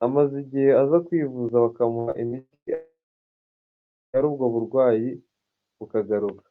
Amaze igihe aza kwivuza bakamuha imiti ubwo burwayi bukagaruka.